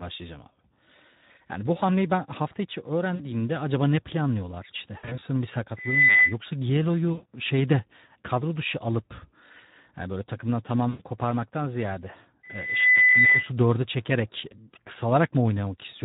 başlayacağım abi. Yani bu hamleyi ben hafta içi öğrendiğimde acaba ne planlıyorlar? İşte Harrison'ın bir sakatlığı mı var? Yoksa Gielo'yu şeyde kadro dışı alıp yani böyle takımdan tamamen koparmaktan ziyade e, işte Nikos'u dörde çekerek kısalarak mı oynamak